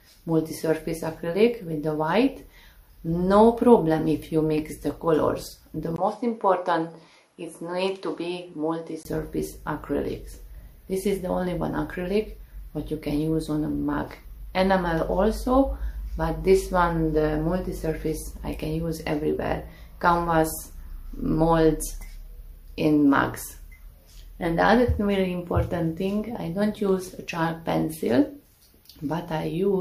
multi-surface acrylic with the white no problem if you mix the colors the most important is need to be multi-surface acrylics this is the only one acrylic what you can use on a mug enamel also but this one the multi-surface I can use everywhere canvas molds in mugs and the other really important thing I don't use chalk pencil but I use